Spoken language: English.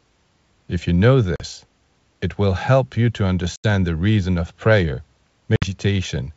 If you know this, it will help you to understand the reason of prayer, meditation,